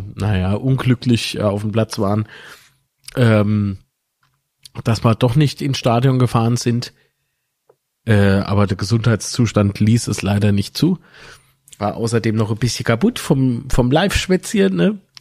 naja, unglücklich äh, auf dem Platz waren, ähm, dass wir doch nicht ins Stadion gefahren sind. Äh, aber der Gesundheitszustand ließ es leider nicht zu. War außerdem noch ein bisschen kaputt vom, vom Live-Schwätz ne?